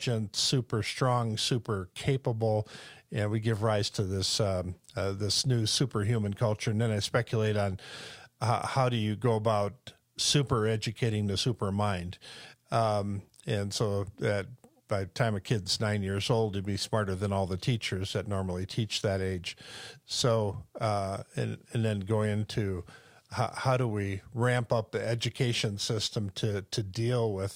super strong, super capable, and we give rise to this um, uh, this new superhuman culture. And then I speculate on uh, how do you go about super educating the super mind, um, and so that by the time a kid's nine years old, he'd be smarter than all the teachers that normally teach that age. So, uh, and, and then go into how, how, do we ramp up the education system to, to deal with